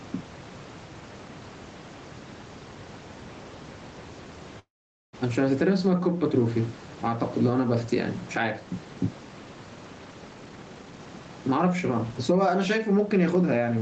انا مش عارف تقريبا اسمها الكوبا تروفي اعتقد لو انا بفتي يعني مش عارف ما اعرفش بقى بس هو انا شايفه ممكن ياخدها يعني